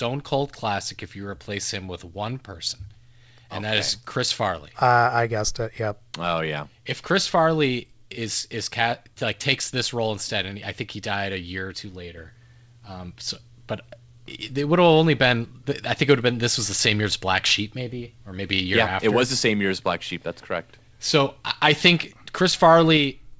stone cold classic if you replace him with one person and okay. that is Chris Farley. Uh, I guessed it. Yep. Oh yeah. If Chris Farley is is cat like takes this role instead, and I think he died a year or two later. Um, so, but it would have only been. I think it would have been. This was the same year as Black Sheep, maybe, or maybe a year yeah, after. it was the same year as Black Sheep. That's correct. So I think Chris Farley,